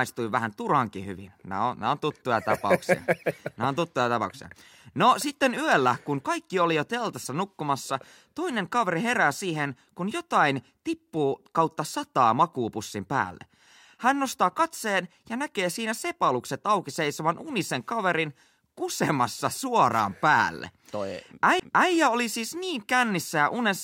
maistui vähän turhankin hyvin. Nämä on, nämä on tuttuja tapauksia. Nämä on tuttuja tapauksia. No sitten yöllä, kun kaikki oli jo teltassa nukkumassa, toinen kaveri herää siihen, kun jotain tippuu kautta sataa makuupussin päälle. Hän nostaa katseen ja näkee siinä sepalukset auki seisovan unisen kaverin, kusemassa suoraan päälle. Toi... Äijä oli siis niin kännissä ja unessa,